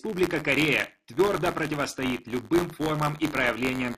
Республика Корея твердо противостоит любым формам и проявлениям